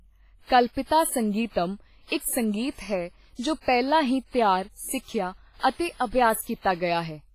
ਕਲਪਿਤਾ ਸੰਗੀਤਮ ਇੱਕ ਸੰਗੀਤ ਹੈ ਜੋ ਪਹਿਲਾਂ ਹੀ ਤਿਆਰ, ਸਿੱਖਿਆ ਅਤੇ ਅਭਿਆਸ ਕੀਤਾ ਗਿਆ ਹੈ।